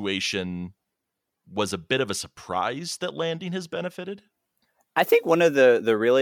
situation was a bit of a surprise that landing has benefited? I think one of the the